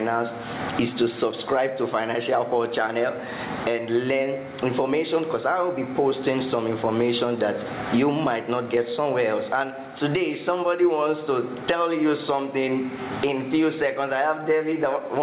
is to subscribe to Financial Paul channel and learn information because I will be posting some information that you might not get somewhere else. And today somebody wants to tell you something in few seconds. I have David that